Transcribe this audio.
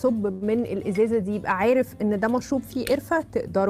هيصب من الازازه دي يبقى عارف ان ده مشروب فيه قرفه تقدروا